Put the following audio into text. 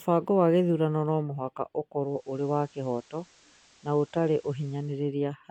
mũbango wa gĩthurano no mũhaka ũkorũo ũrĩ wa kĩhooto na ũtarĩ ũhinyanĩrĩria